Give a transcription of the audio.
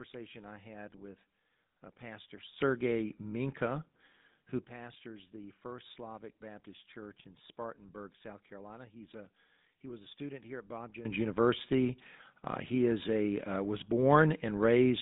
conversation I had with uh, Pastor Sergey Minka, who pastors the First Slavic Baptist Church in Spartanburg, South Carolina. He's a he was a student here at Bob Jones University. Uh, he is a uh, was born and raised